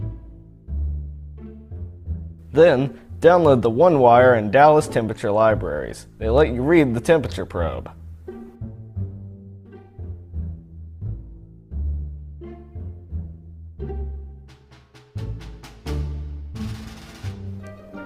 Then, download the OneWire and Dallas temperature libraries. They let you read the temperature probe.